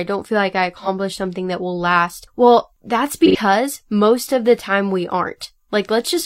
don't feel like I accomplished something that will last. Well, that's because most of the time we aren't. Like, let's just